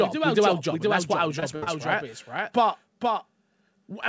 we do our job we do our job and that's what our job is right but